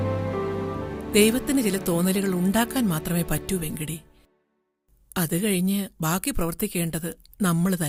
ദൈവത്തിന് ചില തോന്നലുകൾ ഉണ്ടാക്കാൻ മാത്രമേ പറ്റൂ വെങ്കിടേ അത് കഴിഞ്ഞ് ബാക്കി പ്രവർത്തിക്കേണ്ടത് നമ്മൾ